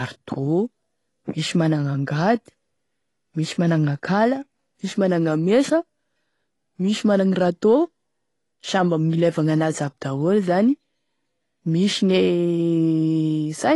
marteau, misy managny angady, misy managny akala, misy managny a mesa, misy managny râteau, samby managny e ilaivagny an'azy aby daoly zany, misy gne zay